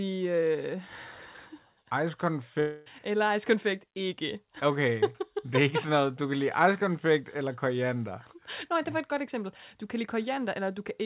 lige... Øh, Ice Confect. Eller Ice Confect ikke. Okay. Det er ikke sådan noget, du kan lide askonfekt eller koriander. Nå, det var et godt eksempel. Du kan lide koriander, eller du kan